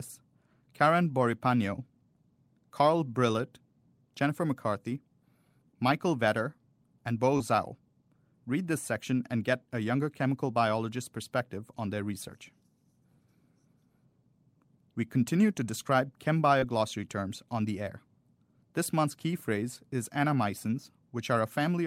Karen Boripano, Carl Brillett, Jennifer McCarthy, Michael Vetter, and Bo Zhao. Read this section and get a younger chemical biologist's perspective on their research. We continue to describe ChemBio glossary terms on the air. This month's key phrase is anamycins, which are a family